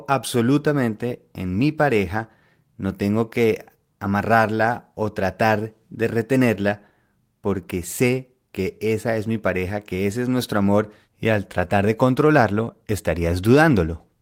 absolutamente en mi pareja, no tengo que amarrarla o tratar de retenerla porque sé que esa es mi pareja, que ese es nuestro amor y al tratar de controlarlo estarías dudándolo.